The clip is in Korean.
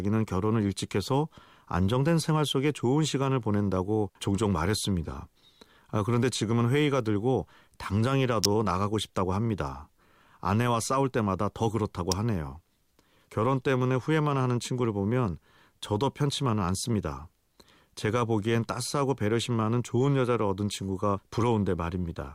자기는 결혼을 일찍 해서 안정된 생활 속에 좋은 시간을 보낸다고 종종 말했습니다. 아, 그런데 지금은 회의가 들고 당장이라도 나가고 싶다고 합니다. 아내와 싸울 때마다 더 그렇다고 하네요. 결혼 때문에 후회만 하는 친구를 보면 저도 편치만은 않습니다. 제가 보기엔 따스하고 배려심 많은 좋은 여자를 얻은 친구가 부러운데 말입니다.